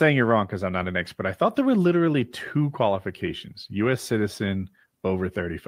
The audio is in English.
saying you're wrong because I'm not an expert. I thought there were literally two qualifications: U.S. citizen over 35.